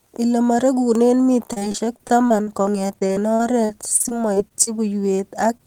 Ilemoregunen mitaisiek taman kong'eten oret simoityi buiwet ak